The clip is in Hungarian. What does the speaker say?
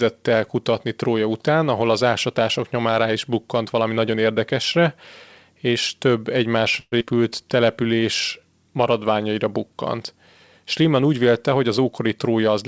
kezdett el kutatni Trója után, ahol az ásatások nyomára is bukkant valami nagyon érdekesre, és több egymásra épült település maradványaira bukkant. Schliemann úgy vélte, hogy az ókori trója az